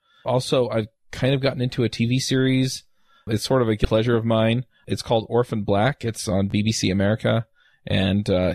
Also, I've kind of gotten into a TV series. It's sort of a pleasure of mine. It's called Orphan Black. It's on BBC America and uh,